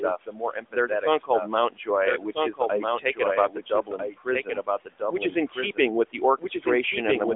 is the more empathetic stuff. There's a song called Mountjoy, which is, I take it, about the Dublin prison which is in keeping with the orchestration and the